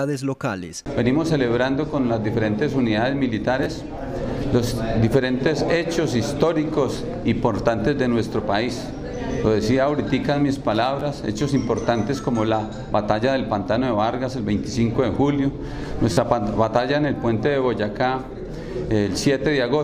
locales. Venimos celebrando con las diferentes unidades militares los diferentes hechos históricos importantes de nuestro país. Lo decía ahorita en mis palabras, hechos importantes como la batalla del Pantano de Vargas el 25 de julio, nuestra batalla en el puente de Boyacá el 7 de agosto